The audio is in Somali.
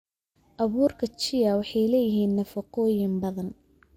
Abuurka chia waxay leeyihiin nafaqooyin badan.